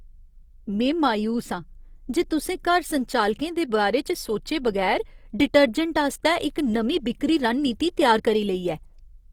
में मायूस आं जे तुसें घर संचालकें दे बारे च सौचे बगैर डिटर्जैंट आस्तै इक नमीं बिक्करी रणनीति त्यार करी लेई ऐ।